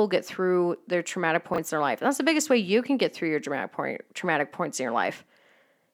get through their traumatic points in their life. And that's the biggest way you can get through your traumatic point, traumatic points in your life